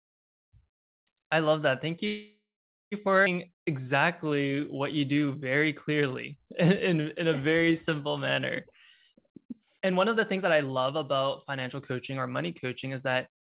I love that. Thank you for explaining exactly what you do very clearly in, in a very simple manner. And one of the things that I love about financial coaching or money coaching is that